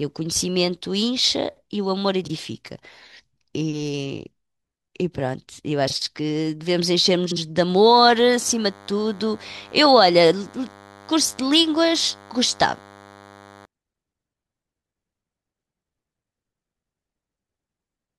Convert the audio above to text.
o conhecimento incha e o amor edifica. E, e pronto, eu acho que devemos encher-nos de amor acima de tudo. Eu, olha, l- curso de línguas, gostava.